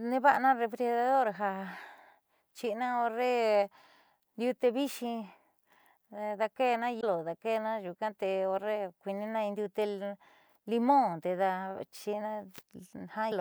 neeva'ana refrigerador ja xi'ina horre ndiute viixi daake'ena hielo daake'ena nyuuka tee horre kuiinina in diute limón teeda xiina hielo